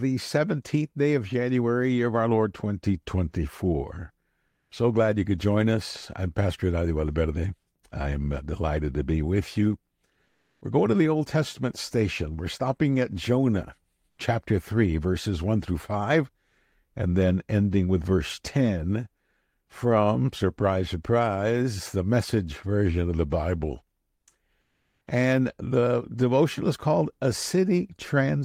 the 17th day of January, year of our Lord 2024. So glad you could join us. I'm Pastor Eradio Valverde. I am uh, delighted to be with you. We're going to the Old Testament station. We're stopping at Jonah chapter 3, verses 1 through 5, and then ending with verse 10 from, surprise, surprise, the message version of the Bible. And the devotional is called A City